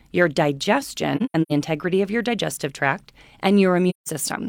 your digestion and the integrity of your digestive tract, and your immune system.